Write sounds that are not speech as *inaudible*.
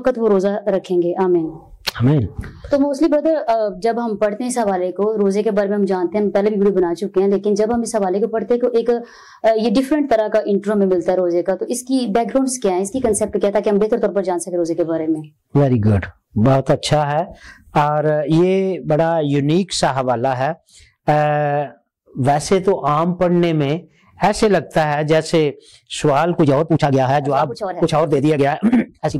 वक्त वो रोजा रखेंगे आमिन तो मोस्टली ब्रदर जब हम पढ़ते हैं इस हवाले को रोजे के बारे में हम जानते हैं हम पहले भी वीडियो बना चुके हैं लेकिन जब हम इस हवाले को पढ़ते हैं तो एक ये डिफरेंट तरह का इंट्रो में मिलता है रोजे का तो इसकी बैकग्राउंड क्या है इसकी कंसेप्ट क्या था कि हम बेहतर तौर पर जान सके रोजे के बारे में वेरी गुड बहुत अच्छा है और ये बड़ा यूनिक सा हवाला है आ, वैसे तो आम पढ़ने में ऐसे लगता है जैसे सवाल कुछ और पूछा गया है जो आप कुछ और है। कुछ और दे दिया गया है *clears throat* ऐसी